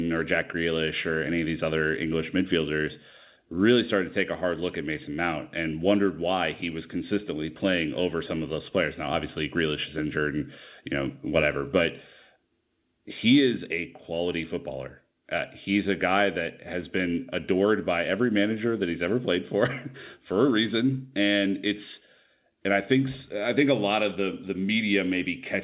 or Jack Grealish or any of these other English midfielders, really started to take a hard look at Mason Mount and wondered why he was consistently playing over some of those players. Now, obviously, Grealish is injured and, you know, whatever, but he is a quality footballer uh, he's a guy that has been adored by every manager that he's ever played for, for a reason, and it's and I think I think a lot of the the media may be catching